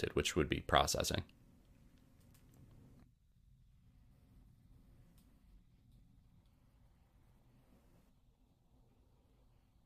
which would be processing.